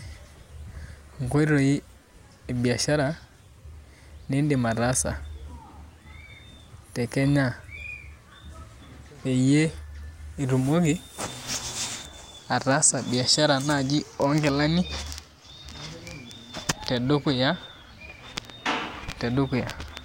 nkoitoi ebiashara nindim ataasa tekenya peyie itumoki ataasa biashara nai onkilani tedukuya